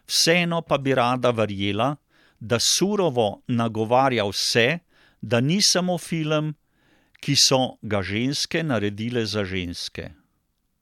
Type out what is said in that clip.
Vseeno pa bi rada verjela, da Surovo nagovarja vse, da ni samo film, ki so ga ženske naredile za ženske.